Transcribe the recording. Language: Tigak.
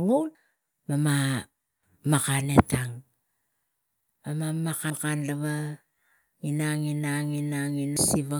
ngoungoul mema makan tang mema makan lava inang, inang, inang, inang e